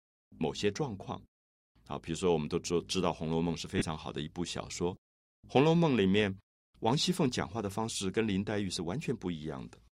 某些状况。好，比如说，我们都知知道《红楼梦》是非常好的一部小说，《红楼梦》里面王熙凤讲话的方式跟林黛玉是完全不一样的。